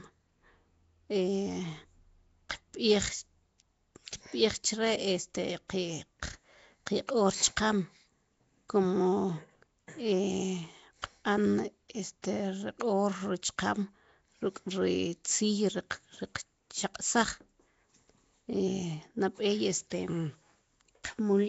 qb'ij qb'ij chere este qi q'or chiqam komo qb'a este ri q'or chiqam rik' ri tzij qcheqsaj nab'ey este qmul ri